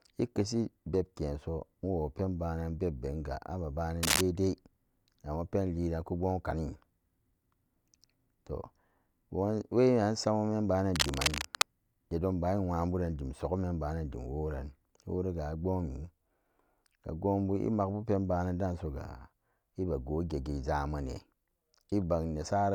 ikeshi beb kenso iwopen banan bebe ga abe banan dai dai amma penliran kumgwam kanite to wenan sama membanan demanni nedonba inxwa bruan dem su woran woraga agwanmi ga gunbu ga inmakbu bana danan suga iba goge zammanne ibak nesoran